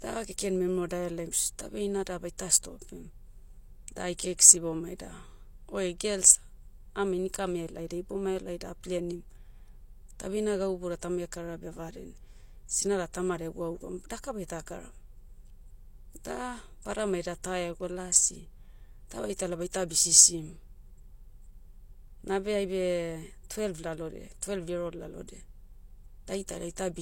Da keken memero dahelaim sh, tabe heina da baita stopim. Da ai keks sibomai da, oe gels, ame inika ame helai da ibouma helai da aplenim, tabe ina gau bouda tame kara beh vaden, sinada tamada egwaugwaum daka baita karam. Da, vada meda taego lasi, ta baitala baita bisisim. Nabe aibe, twelve lalodiai, twelve year old lalodiai. Daitala aita